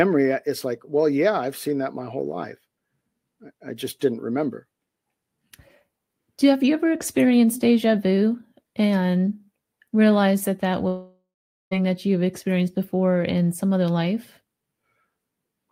memory, it's like, well, yeah, I've seen that my whole life. I just didn't remember. Do have you ever experienced deja vu and realized that that that you've experienced before in some other life?